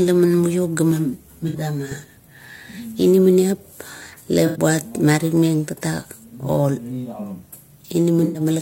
laman muio igama inamaniap labuat mairuk meng tatak ol inamaniap mila